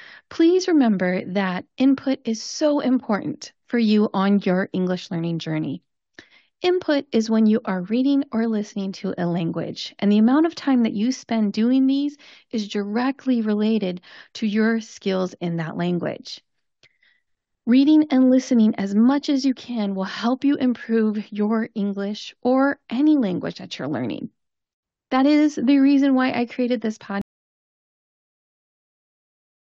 please remember that input is so important for you on your English learning journey. Input is when you are reading or listening to a language, and the amount of time that you spend doing these is directly related to your skills in that language. Reading and listening as much as you can will help you improve your English or any language that you're learning. That is the reason why I created this podcast. and